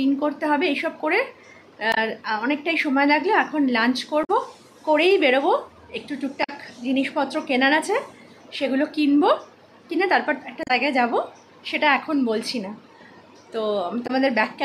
clean করতে হবে এইসব করে অনেকটাই সময় লাগলো এখন লাঞ্চ করব করেই বেরোবো একটু টুকটাক জিনিসপত্র কেনার আছে সেগুলো কিনবো কিনে তারপর একটা জায়গায় যাব সেটা এখন বলছি না তো আমি তোমাদের ব্যাক